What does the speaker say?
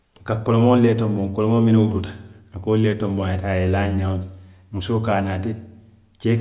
A kolomoolu le tonboŋ, kolomoolu minnu wututa, a ka wolu le tonboŋ a ye i laa ñoo ti; musoo ka a naati keo